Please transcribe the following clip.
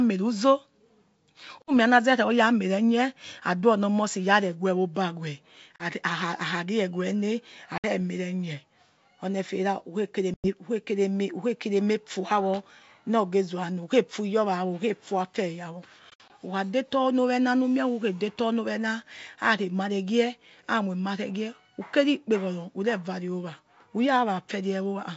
meruzor mi ana zero ya mere eniye adoi oni omosi rare weqeba we haka ghi wene hare merenie fuawo nor gezor nor who khefi iyorwawo ukhefue afe yani whokadetoe oni owena nu mie kukhei detor oni owena hare mare gie hamue, mare gie ukperi ikpegoro urevare owa uyawa ferie owa ha